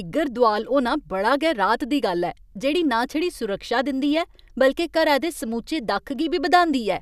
निग्गर दोआल होना बड़ी गै राहत दी गल्ल ऐ जेह्ड़ी ना छड़ी सुरक्षा दिंदी ऐ बल्के घरै दे समूचे दक्ख गी बी बधांदी ऐ।